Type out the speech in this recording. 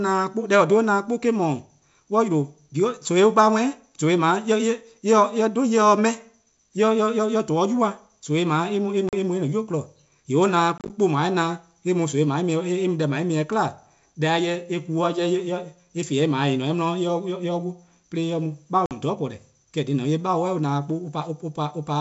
na-dih 'kpuh, deh :korn-a dhih or na-dih- 'kpuh eh-: 'dhu, :mor or 'yle nomi an gba-a worn 'i :mor eh 'dhu eh se 'meh :mor eh to 'o yuba' nimi :dao' eh me or-a'a: 'yu :kpon. :yee' or na-dih 'kpuh 'kpuh :dao' or na-dih-a eh mu deh :dao'-dih 'kla deh 'jeh :dao' eh :febeh' :eh :ne-a 'de eh 'di eh 'ye 'de 'wluh 'de eh 'ye mu. 'Babor :dhororn' :korn-deh:, eh-: :korn dhih :mor :on 'je 'babor or na-dih 'kpuh